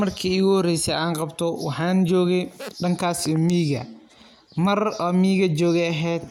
marki ikuhorese aan kabto waxan jooge dankas iyo miyiga, mar oo miyiga jogee aya eheed